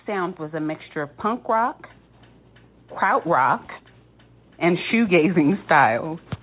sound was a mixture of punk rock, krautrock and shoegazing styles.